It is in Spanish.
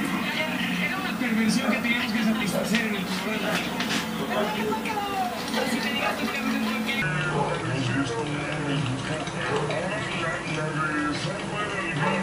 Era una perversión que tenía.